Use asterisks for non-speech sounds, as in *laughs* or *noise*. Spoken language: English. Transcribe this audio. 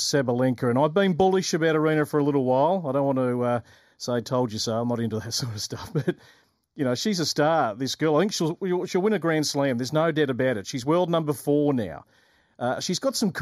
Sabalenka. And I've been bullish about Aryna for a little while. I don't want to uh, say told you so. I'm not into that *laughs* sort of stuff. But, you know, she's a star, this girl. I think she'll, she'll win a Grand Slam. There's no doubt about it. She's world number four now. Uh, she's got some